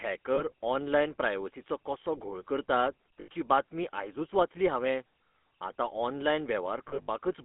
hacker online प्रायवसिचो कसो घोळ करतात तेची बातमी आयजूच वाचली हांवें, आतां ऑनलायन वेव्हार करपाकच